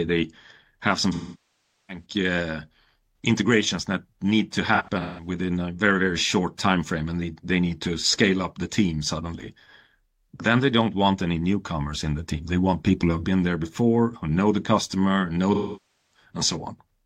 they have some uh, integrations that need to happen within a very very short time frame, and they, they need to scale up the team suddenly then they don't want any newcomers in the team. They want people who have been there before, who know the customer, know and so on.